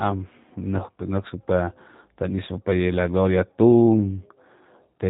yocsucpa tong ispoçpa lle la gloria tung te